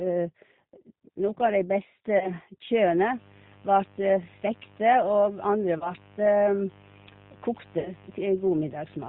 Noen av de beste kjøene vart stekte, og andre vart kokte, t til god middagsmat.